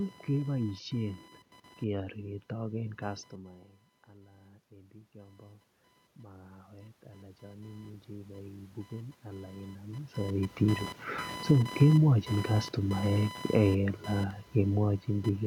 keboishen keorortoi en kastomaeki anan en biik chombo makaweti anan chon imuche ipoi buken anan inami sikopit iruu so kemwochin kastomaek en kemwochin